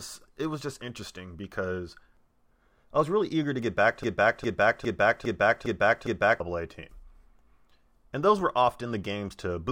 just it was just interesting because I was really eager to get back to double A team. And those were often the games to